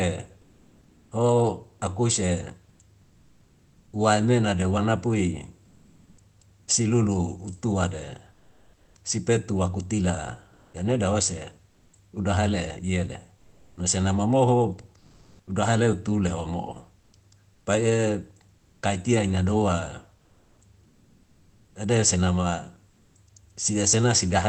akuise waenena de wana pui silulu utua de sipetu aku tila dane da ose uda haele yele nose nama moho uda haele tule ho mo'o. Pai kai tia ina doa nade senama sia se nasi da hai